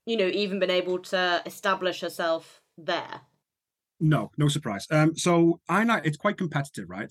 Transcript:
you know, even been able to establish herself there? No, no surprise. Um, so know it's quite competitive, right?